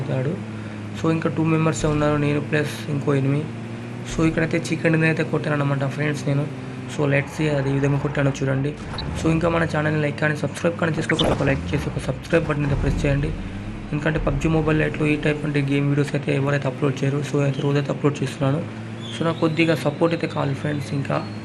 అయిపోతాడు సో ఇంకా two members ఉన్నారు నేను ప్లస్ ఇంకో ఎనిమిది సో ఇక్కడైతే చికెన్ అయితే కొట్టాను అనమాట ఫ్రెండ్స్ నేను సో లెట్స్ అది విధంగా కొట్టాను చూడండి సో ఇంకా మన ఛానల్ని లైక్ కానీ సబ్స్క్రైబ్ కానీ చేసుకోకుండా ఒక లైక్ చేసి ఒక సబ్స్క్రైబ్ బటన్ అయితే ప్రెస్ చేయండి ఎందుకంటే పబ్జి మొబైల్ లైట్లు ఈ టైప్ అంటే గేమ్ వీడియోస్ అయితే ఎవరైతే అప్లోడ్ చేయరు సో అయితే రోజైతే అప్లోడ్ చేస్తున్నాను సో నాకు కొద్దిగా సపోర్ట్ అయితే కావాలి ఫ్రెండ్స్ ఇంకా